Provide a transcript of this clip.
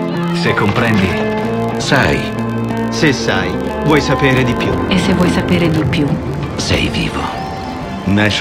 Se comprendi, sai. Se sai, vuoi sapere di più. E se vuoi sapere di più, sei vivo. National